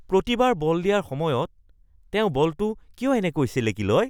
প্ৰতিবাৰ ball দিয়াৰ সময়ত তেওঁ বলটো এনেকৈ কিয় চেলেকি লয়?